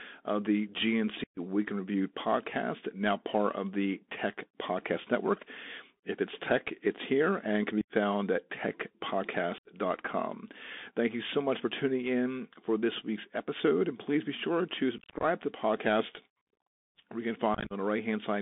of the GNC Week in Review podcast, now part of the Tech Podcast Network. If it's tech, it's here and can be found at techpodcast.com. Thank you so much for tuning in for this week's episode. And please be sure to subscribe to the podcast we can find on the right hand side